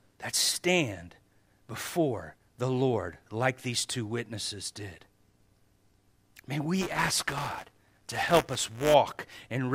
that stand before the Lord like these two witnesses did. May we ask God to help us walk and